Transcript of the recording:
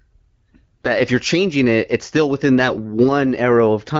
That if you're changing it, it's still within that one arrow of